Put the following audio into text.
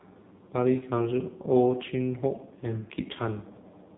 Balli Kaur Ow Chin Hock and Kit Chan